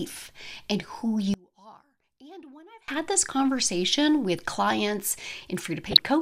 life and who you are. And when I've had this conversation with clients in Free to Paid